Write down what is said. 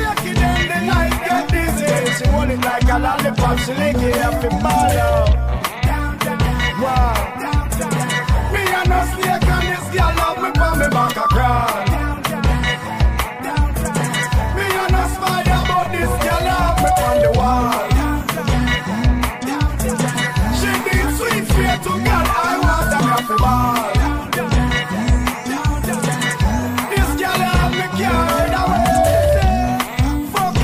shaky then the night get dizzy She hold it like a lollipop, she lick it up and follow Wow